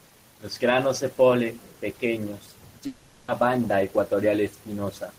Los granos de polen, pequeños, banda ecuatorial espinosa.